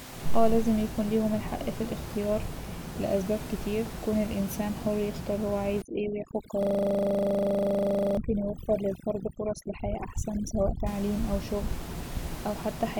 اه لازم يكون ليهم الحق في الإختيار لأسباب كتير كون الإنسان حر يختار هو عايز ايه وياخد قرار ممكن يوفر للفرد فرص لحياة أحسن سواء تعليم أو شغل أو حتى حياة